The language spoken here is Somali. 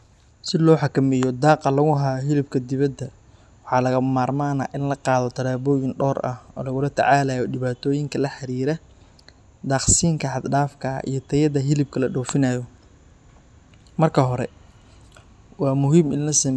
Si loo xakameeyo daaqa lagu hayo hilibka dibadda, waxaa lagama maarmaan ah in la qaado tallaabooyin dhowr ah oo lagula tacaalayo dhibaatooyinka la xiriira daaqsinka xad dhaafka ah iyo tayada hilibka la dhoofinayo. Marka hore, waa muhiim in la